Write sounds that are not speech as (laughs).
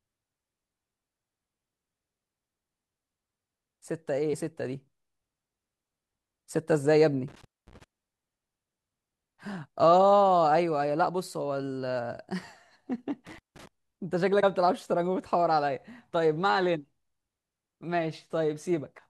ستة ايه ستة دي ستة ازاي يا ابني اه ايوه ايوه لا بص هو ال (laughs) انت شكلك كده بتلعبش شطرنج وبتحور عليا طيب ما علينا ماشي طيب سيبك